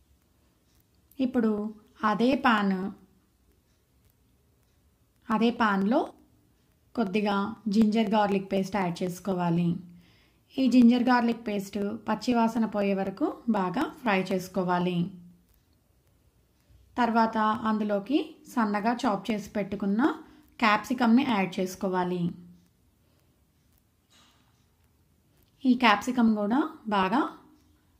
ఇప్పుడు అదే పాన్ అదే పాన్లో కొద్దిగా జింజర్ గార్లిక్ పేస్ట్ యాడ్ చేసుకోవాలి ఈ జింజర్ గార్లిక్ పేస్ట్ పచ్చివాసన పోయే వరకు బాగా ఫ్రై చేసుకోవాలి తర్వాత అందులోకి సన్నగా చాప్ చేసి పెట్టుకున్న క్యాప్సికమ్ని యాడ్ చేసుకోవాలి ఈ క్యాప్సికమ్ కూడా బాగా